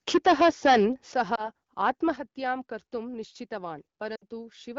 दुःखितः सन् सः आत्महत्यां कर्तुं निश्चितवान्, परन्तु